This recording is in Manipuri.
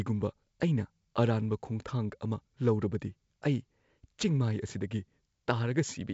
ꯀꯔꯤꯒꯨꯝꯕ ꯑꯩꯅ ꯑꯔꯥꯟꯕ ꯈꯣꯡꯊꯥꯡ ꯑꯃ ꯂꯧꯔꯕꯗꯤ, ꯑꯩ ꯆꯤꯡꯃꯥꯏ ꯑꯁꯤꯗꯒꯤ ꯇꯥꯔꯒ ꯁꯤꯕ